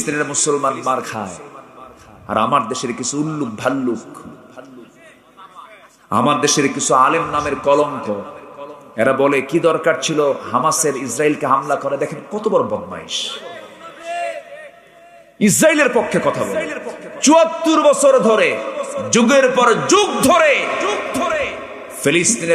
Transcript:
মুসলমান মার খায় আর আমার দেশের কিছু উল্লুক ভাল্লুক আমার দেশের কিছু আলেম নামের কলঙ্ক এরা বলে কি দরকার ছিল হামাসের ইসরায়েলকে হামলা করে দেখেন কত বড় বদমাইশ ইসরায়েলের পক্ষে কথা বলে চুয়াত্তর বছর ধরে যুগের পর যুগ ধরে ফিলিস্তিনের